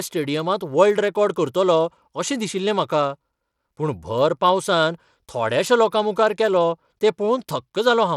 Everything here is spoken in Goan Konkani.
स्टेडियमांत वर्ल्ड रॅकॉर्ड करतलो अशें दिशिल्लें म्हाका, पूण भर पावसांत थोड्याशा लोकांमुखार केलो तो पळोवन थक्क जालों हांव.